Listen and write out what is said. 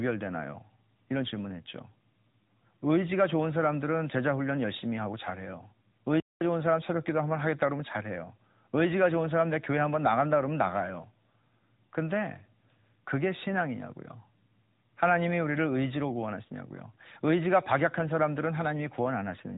구별되나요? 이런 질문했죠. 의지가 좋은 사람들은 제자 훈련 열심히 하고 잘해요. 의지가 좋은 사람 새벽 기도 한번 하겠다 그러면 잘해요. 의지가 좋은 사람 내 교회 한번 나간다 그러면 나가요. 근데 그게 신앙이냐고요. 하나님이 우리를 의지로 구원하시냐고요. 의지가 박약한 사람들은 하나님이 구원 안